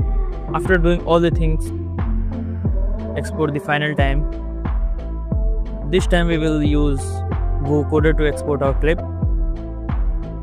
After doing all the things export the final time. This time we will use Voukoder to export our clip.